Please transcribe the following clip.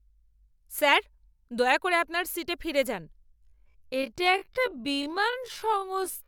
Sir, দয়া করে আপনার সিটে ফিরে যান। এটা একটা বিমান সংস্থা,